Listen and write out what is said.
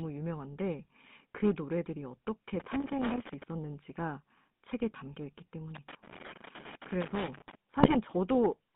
유명한데 그 노래들이 어떻게 탄생을 할 수 있었는지가 책에 담겨 있기 때문이죠. 그래서 사실 저도